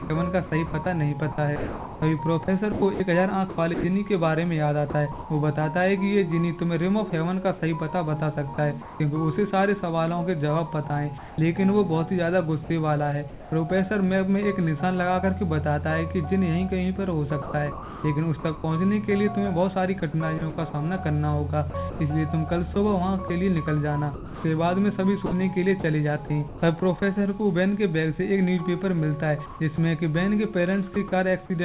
haven का सही पता नहीं पता है तभी प्रोफेसर को एक हजार आंख वाले जिनी के बारे में याद आता है वो बताता है कि ये जिनी तुम्हें रिम ऑफ हेवन का सही पता बता सकता है क्योंकि उसे सारे सवालों के जवाब पता है लेकिन वो बहुत ही ज़्यादा गुस्से वाला है प्रोफेसर मैप में एक निशान लगा करके बताता है कि जिन यहीं कहीं पर हो सकता है लेकिन उस तक पहुँचने के लिए लिए तुम्हें बहुत सारी कठिनाइयों का सामना करना होगा इसलिए तुम कल सुबह वहाँ के लिए निकल जाना उसके बाद में सभी सोने के लिए चले जाते हैं तब प्रोफेसर को बैन के बैग से एक न्यूज मिलता है जिसमे की बैन के पेरेंट्स की कार एक्सीडेंट